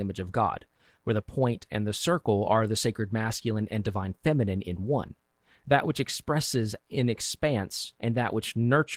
image of God, where the point and the circle are the sacred masculine and divine feminine in one, that which expresses in expanse and that which nurtures